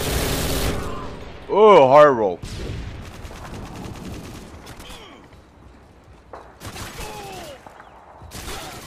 Oh, hard roll.